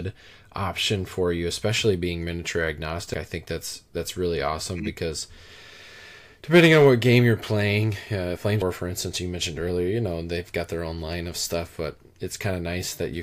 option for you, especially being miniature agnostic. I think that's that's really awesome mm-hmm. because depending on what game you're playing, uh, Flames War, for instance, you mentioned earlier, you know they've got their own line of stuff, but it's kind of nice that you